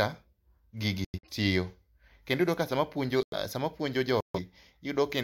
gigi tiyo .Kendo iyudo ka sama apuonio jogi iyudo kendo